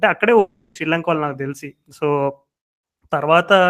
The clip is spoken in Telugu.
ఉంటే అక్కడే శ్రీలంక వాళ్ళు నాకు తెలిసి సో తర్వాత